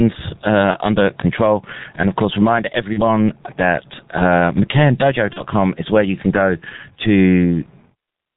uh, under control. And of course, remind everyone that uh, McCannDojo.com is where you can go to